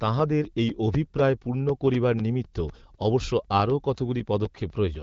তাঁহাদের এই অভিপ্রায় পূর্ণ করিবার নিমিত্ত অবশ্য আরও কতগুলি পদক্ষেপ প্রয়োজন